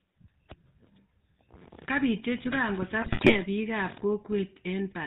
kapiit chechu angosaskee piik-ap kokwet en